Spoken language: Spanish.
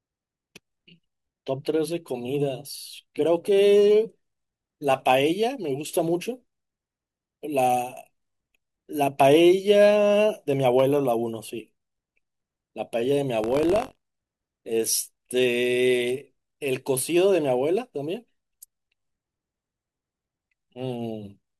Top 3 de comidas. Creo que la paella me gusta mucho. La, la paella de mi abuela es la uno, sí. La paella de mi abuela. Este, el cocido de mi abuela también. Mm,